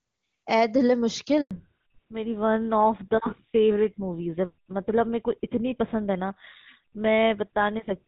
ए दिल है मुश्किल मेरी one of the favourite movies है मतलब मेरे को इतनी पसंद है ना मैं बता नहीं सकती